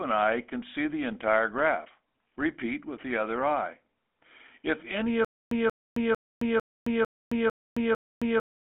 eye can see the entire graph. Repeat with the other eye. If any of